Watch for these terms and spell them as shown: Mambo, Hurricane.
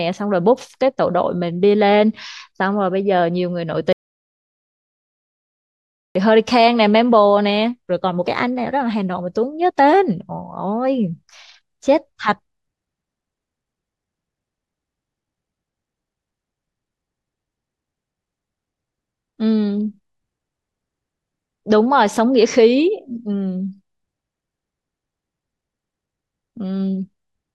nè xong rồi bốc cái tổ đội mình đi lên xong rồi bây giờ nhiều người nổi tiếng Hurricane nè Mambo nè rồi còn một cái anh này rất là Hà Nội mà Tuấn không nhớ tên ôi chết thật ừ, đúng rồi sống nghĩa khí ừ. Ừ,